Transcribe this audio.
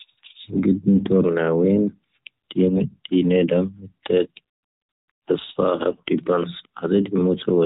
ⵙⴻⴽⴰⵉ ⴰⴷⴰⵎⴻ.